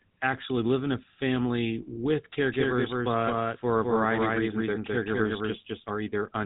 actually live in a family with caregivers, but for a variety of reasons, their caregivers just are either